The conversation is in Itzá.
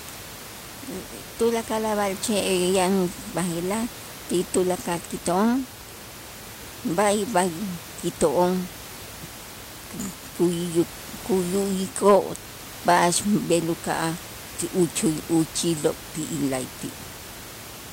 Tulakal a' b'a'alche' yan b'aje'laj ti tulakal kito'on b'ay b'ay kito'on kuyiyu kuyu'yikoo' b'a'ax b'el uka'aj tzi uchuy uchiloo' ti'ij la'ayti'.